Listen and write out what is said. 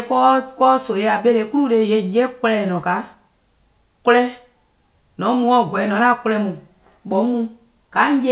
:yee' :an 'ye kweh :eh :ne-a 'o, 'kweh, :mor :an mu 'o pobo :mor :on 'da kweh :daa, 'nyi 'on mu :ka 'on